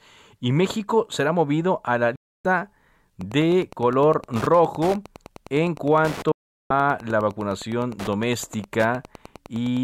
y México será movido a la lista de color rojo en cuanto a la vacunación doméstica y